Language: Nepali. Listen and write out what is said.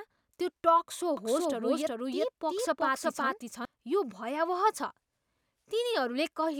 त्यो टक सो होस्टहरू यति पक्षपाती छन्, यो भयावह छ। तिनीहरूले